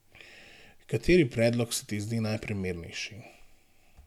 Kateri predlog se ti zdi najprimernejši?